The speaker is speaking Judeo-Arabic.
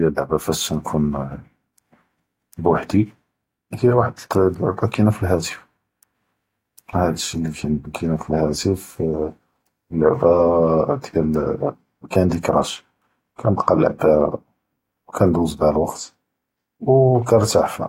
אלעבא פאש נكون בוהדי פיהא וואחד אלעבא קיינה פ לטלפון, אלעבא דיאל קאנדי קראש, כנהבקי נלעבא ו כנדוז בהא אלוווקט ו כנתעפא